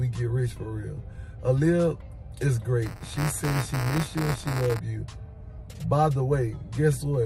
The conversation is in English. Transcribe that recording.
we get rich for real. Alil is great. She says she miss you and she love you. By the way, guess what?